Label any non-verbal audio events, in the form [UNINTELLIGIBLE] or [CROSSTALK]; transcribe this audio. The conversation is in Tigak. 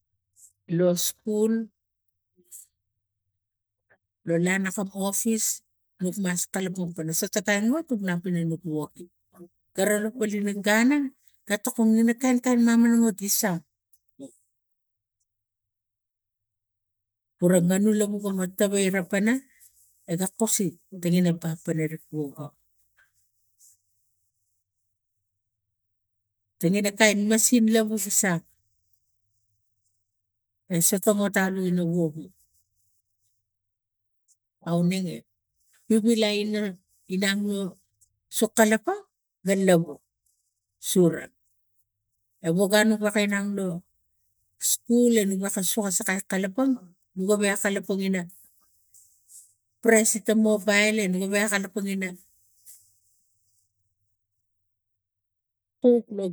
Lo skul lo lana kam opis nuk mas kalapang pana soto kain wot nuk nap pano woge kara gu kul ina gun na ga tokun kainkain mamanomot gi sang ura nganu lani gana tawaira pana ega kosi tangena papneri [UNINTELLIGIBLE] tene na kain masin lovu gi sangg e sotongot alu ina wok aumenge vivilai ing inang so kalapang ga lova sura. A wok gun no woka inong lo skul ano woka saka kalapang ina presita mobile nuga ga